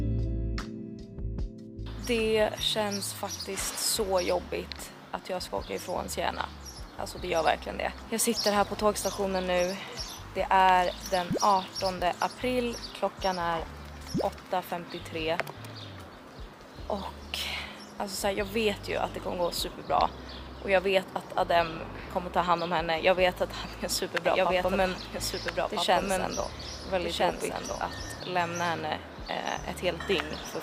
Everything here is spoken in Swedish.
Det känns faktiskt så jobbigt att jag ska åka ifrån Siena. Alltså det gör verkligen det. Jag sitter här på tågstationen nu. Det är den 18 april. Klockan är 8.53. Och alltså så här, jag vet ju att det kommer gå superbra. Och jag vet att Adem kommer ta hand om henne. Jag vet att han är en superbra pappa men det känns ändå väldigt jobbigt att lämna henne eh, ett helt dygn för